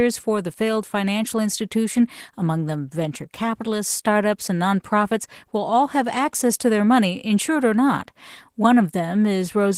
for the failed financial institution, among them venture capitalists, startups, and nonprofits, will all have access to their money, insured or not. One of them is